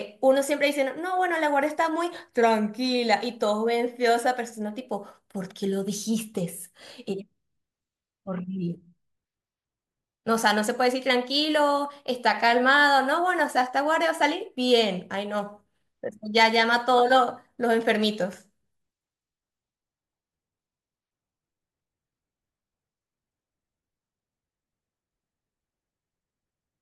uno siempre dice, no, no, bueno, la guardia está muy tranquila y todos ven feo a esa persona tipo, ¿por qué lo dijiste? Eres horrible. No, o sea, no se puede decir tranquilo, está calmado, no, bueno, o sea, esta guardia va a salir bien. Ay, no. Ya llama a todos los, los enfermitos.